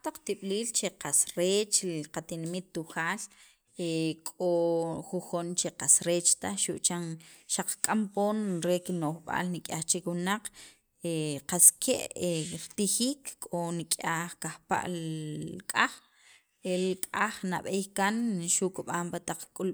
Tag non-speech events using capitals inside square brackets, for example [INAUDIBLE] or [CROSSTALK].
taq tib'iliil che qas reech li qatinimit Tujaal [NOISE] k'o jujon che qas reech taj xu' chan xaq k'am poon re qano'jb'aal re jun chek wunaq qas ke' ritijiik k'o nik'yaj kajpa' li k'aj, el k'aj nab'eey kaan xu' kib'an pi taq